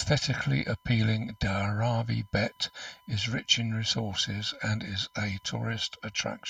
aesthetically appealing Dharavi Bhet is rich in resources and is a tourist attraction.